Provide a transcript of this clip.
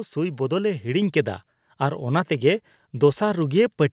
ᱥᱩᱭ ᱵᱚᱫᱚᱞ ᱮ ᱦᱤᱲᱤᱧ ᱠᱮᱫᱟ ᱟᱨ ᱚᱱᱟ ᱛᱮᱜᱮ ᱫᱚᱥᱟᱨ ᱨᱩᱜᱤᱭ ᱯᱟᱹᱴᱤ